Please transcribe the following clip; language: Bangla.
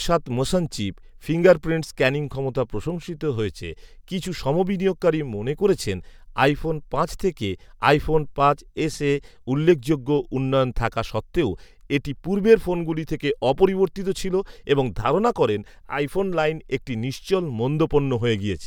সাত মোশন চিপ, ফিঙ্গারপ্রিন্ট স্ক্যানিং ক্ষমতা প্রশংসিত হয়েছে, কিছু সমবিনিয়োগকারী মনে করেছেন আইফোন পাঁচ থেকে আইফোন পাঁচ এসে উল্লেখযোগ্য উন্নয়ন থাকা সত্ত্বেও এটি পূর্বের ফোনগুলো থেকে অপরিবর্তিত ছিল এবং ধারণা করেন আইফোন লাইন একটি নিশ্চল মন্দ পণ্য হয়ে গিয়েছে